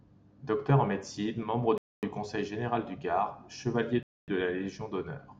Docteur en médecine, membre du conseil général du Gard, Chevalier de la Légion d'honneur.